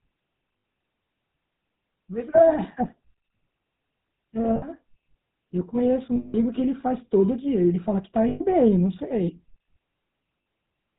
Mas é. é. Eu conheço um amigo que ele faz todo dia. Ele fala que tá bem, não sei.